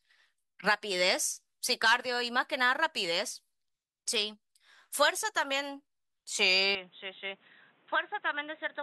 rapidez, sí, cardio y más que nada rapidez, sí. Fuerza también, sí, sí, sí. Fuerza también de cierto